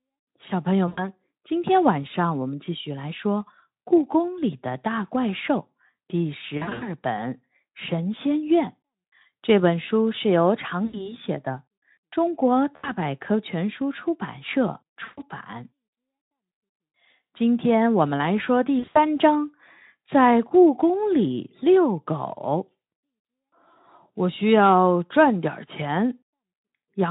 小朋友们，今天晚上我们继续来说《故宫里的大怪兽》第十二本《神仙院》这本书是由常写的，中国大百科全书出版社版。今天我们来说第三章《在故宫里遛狗》。我需要赚点钱，杨